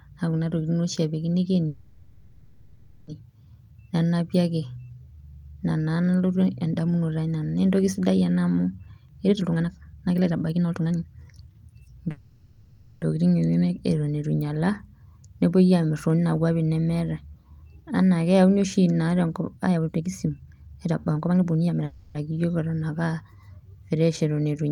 naa Kuna tokiting naa oshi epiki neikeni nenapi ake ina naa nalotu endamunoto ai nanu ,naa entoki sidai amu eret iltunganak naa kelo naa aitabaiki oltungani intokiting enyenak eton eitu einyala nepoito amir too nena kwapi nemeetae, amu keyauni na oshi te Kisumu aitabau enkopang neponunui ake amiraki yiok eton ake eitu